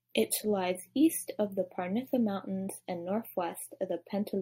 It lies east of the Parnitha mountains and northwest of the Penteliko